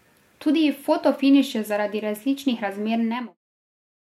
Tudi fotofiniš je zaradi različnih razmer nemogoč.